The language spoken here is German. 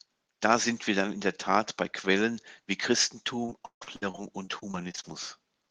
Da sind wir dann in der Tat bei Quellen wie Christentum, Aufklärung und Humanismus.